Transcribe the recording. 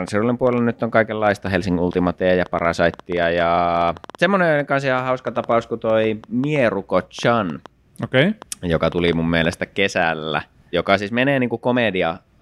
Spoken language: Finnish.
Crunchyrollin puolella nyt on kaikenlaista Helsingin Ultimatea ja parasaittia ja semmoinen kanssa ihan hauska tapaus kuin toi Mieruko Chan, okay. joka tuli mun mielestä kesällä, joka siis menee niin kuin komedia-animeksi,